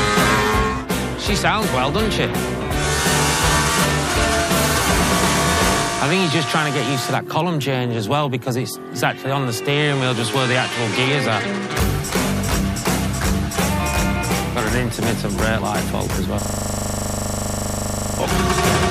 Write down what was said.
She sounds well, doesn't she? I think he's just trying to get used to that column change as well because it's, it's actually on the steering wheel just where the actual gears are. Got an intermittent brake light fault as well. Well,